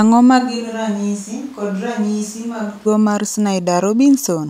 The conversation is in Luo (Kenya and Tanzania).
Ang'o ma gin ranyisi kod ranyisi mag tuo mar Snyder Robinson?